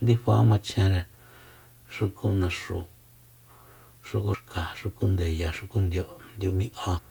ndifa machjenre xuku naxu xuku xka xuku ndeya xuku ndiumi'a